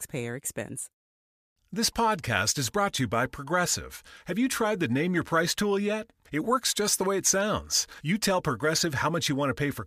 taxpayer expense. This podcast is brought to you by Progressive. Have you tried the Name Your Price tool yet? It works just the way it sounds. You tell Progressive how much you want to pay for